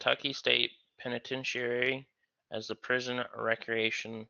Kentucky State Penitentiary as the prison recreation